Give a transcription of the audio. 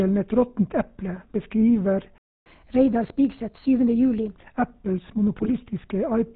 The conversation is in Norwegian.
"Et råttent eple" beskriver Reidar Spigseth 7. juli Apples monopolistiske